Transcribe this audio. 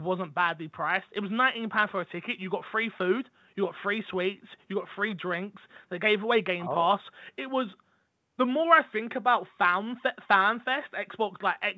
wasn't badly priced. It was nineteen pound for a ticket. You got free food, you got free sweets, you got free drinks. They gave away Game oh. Pass. It was the more I think about fan fanfest Xbox like